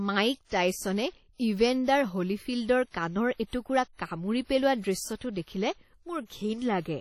Mike টাইছনে Evander হ'লিফিল্ডৰ কাণৰ এটুকুৰা কামুৰি পেলোৱা দৃশ্যটো দেখিলে মোৰ ঘিণ লাগে।